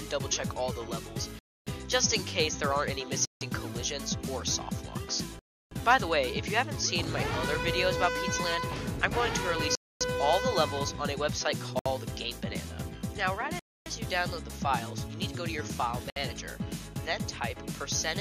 and double check all the levels, just in case there aren't any missing collisions or soft locks. By the way, if you haven't seen my other videos about Pizzaland, I'm going to release all the levels on a website called Game Banana. Now right as you download the files, you need to go to your file manager, then type percentage